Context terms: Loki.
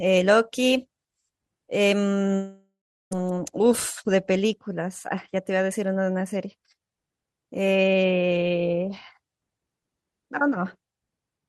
eh, Loki. em, mm, uf, de películas. Ah, ya te iba a decir uno de una serie. Eh, no, no.